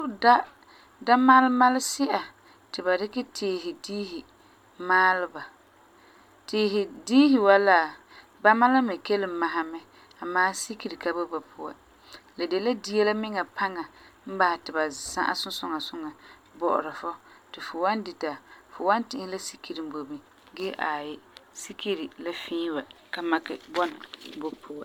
fu da dãmalemali si'a ti ba dikɛ tiisi diisi maalɛ ba. Tiisi diisi wa la, bãma ka me kelum masa mɛ gee sikeri ka boi ba puan. La de la dia la miŋa paŋa n basɛ ti ba za'asum suŋa suŋa bɔ'ɔra fu ti fu wan dita, fu wan ti'isɛ la sikeri n boi bini gee aai sikeri la fii wa ka makɛ bɔna bu puan.